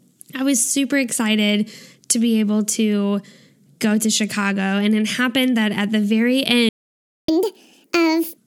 I was super excited to be able to go to Chicago. And it happened that at the very end of